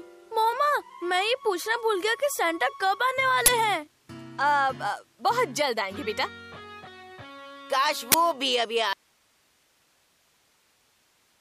मैं ये पूछना भूल गया कि सेंटा कब आने वाले हैं बहुत जल्द आएंगे बेटा काश वो भी अभी आ